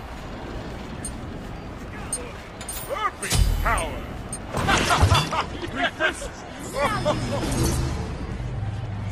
breakfast.